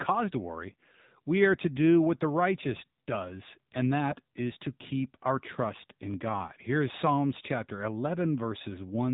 cause to worry, we are to do what the righteous does, and that is to keep our trust in God. Here is Psalms chapter 11, verses 1